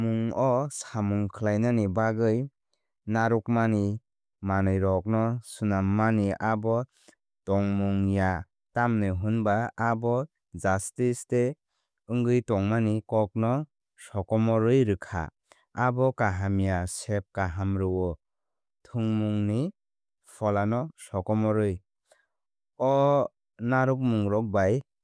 o samung khlainani bagwi narwkmani manwirokno swnammani abo tongmung ya tamni hwnba abo justice tei wngwi tongmani kokno sokomorwi rwkha. Abo kaham ya sep kaham rwo thwngmungni pholano sokomorwi. O narwkmungrok bai